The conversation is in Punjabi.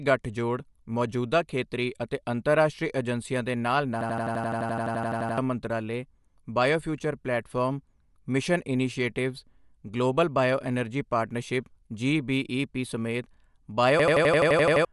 ਗਠਜੋੜ ਮੌਜੂਦਾ ਖੇਤਰੀ ਅਤੇ ਅੰਤਰਰਾਸ਼ਟਰੀ ਏਜੰਸੀਆਂ ਦੇ ਨਾਲ ਨਾਲ ਮੰਤਰਾਲੇ biofuture platform, mission initiatives, global bioenergy partnership GBEP ਸਮੇਤ